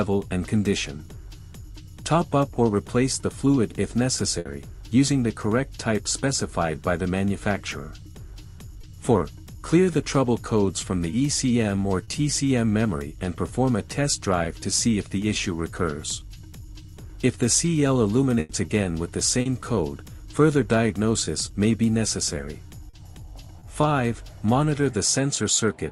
level and condition. Top up or replace the fluid if necessary, using the correct type specified by the manufacturer. 4. Clear the trouble codes from the ECM or TCM memory and perform a test drive to see if the issue recurs. If the CEL illuminates again with the same code, further diagnosis may be necessary. 5. Monitor the sensor circuit